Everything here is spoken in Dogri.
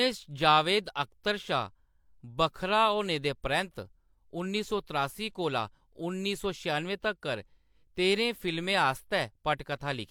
उʼनें जावेद अख्तर शा बक्खरा होने दे परैंत्त उन्नी सौ त्रासी कोला उन्नी सौ छेआनुएं तक्कर तेह्‌रें फिल्में आस्तै पटकथा